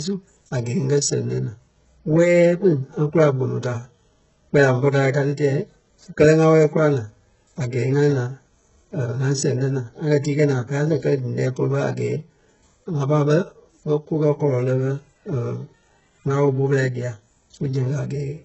su a gɛɛ ŋ́gɛ sɛŋ lɛ́ naa. Wɛɛ kpîŋ ŋa kula Gbono-taa. Kpɛɛ la ḿbɔ taai ka ti téla kɛlɛ ŋa wɛɛ kula naa a gɛɛ ŋá lí naa ŋa sɛŋ lɛ́ naa. ŋa kɛ̀ tii kɛi naa a Pasɛ kɛlɛ dí ǹɛɛ polu bɛ a gɛɛ ŋá pai bɛ ŋ́gɛ kukɛ kɔlɔ lɛ́ bɛ ŋâla woo ɓó ɓela dia. So zɛŋ a gɛɛ